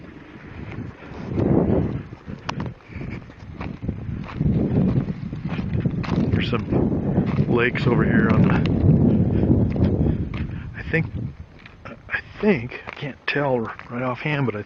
There's some lakes over here on the... I think... I think, I can't tell right offhand, but I